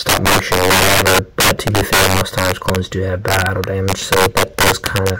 stop motion or whatever. But to be fair, most times clones do have battle damage, so that does kind of